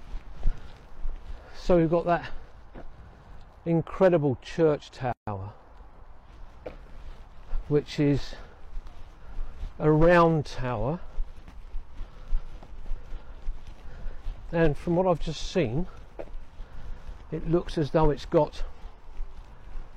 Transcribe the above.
so we've got that incredible church tower which is a round tower and from what I've just seen it looks as though it's got